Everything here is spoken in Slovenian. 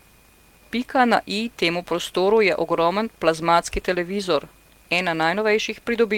Pika na i temu prostoru je ogromen plazmatski televizor, ena najnovejših pridobitev.